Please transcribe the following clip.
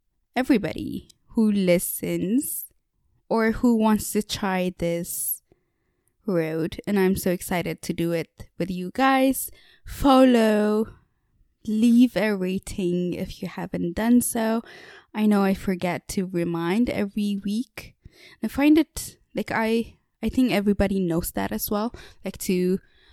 everybody who listens or who wants to try this road. And I'm so excited to do it with you guys. Follow, leave a rating if you haven't done so. I know I forget to remind every week. I find it like I I think everybody knows that as well. Like to